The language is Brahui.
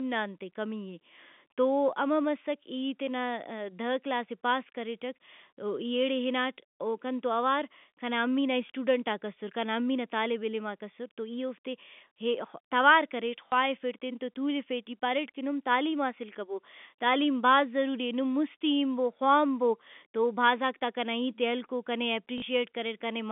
نا انتے کمی اے۔ تو ہمہ مسک ای تینا دہ کلاس ئے پاس کریٹک تو ای ایڑے ہناٹ او کنتو اوار کنا امی نا اسٹوڈنٹاک اسر کنا امی نا طالب علماک اسر تو ای اوفتے کہ توار کریٹ خواہفیٹ تینتو تولفیٹ ای پاریٹ کہ نم تعلیم حاصل کبو تعلیم بھاز ضروری اے نم مُستی ہنبو خوانبو تو بھازاک تا کنا ہیتے ہلکرکنے Appriciate کریر کنے